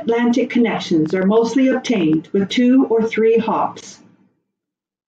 Transatlantic connections are mostly obtained with two or three hops.